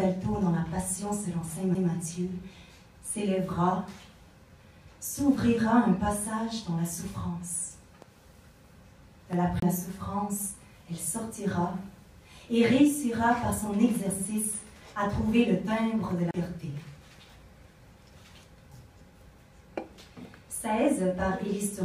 d'alto dans la passion selon Saint Matthieu, s'élèvera, s'ouvrira un passage dans la souffrance. De la prison la souffrance, elle sortira et réussira par son exercice à trouver le timbre de la liberté. par Élise